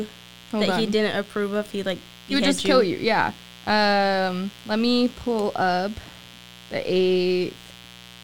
Hold that on. he didn't approve of, he like he would just you. kill you. Yeah. Um, let me pull up the eighth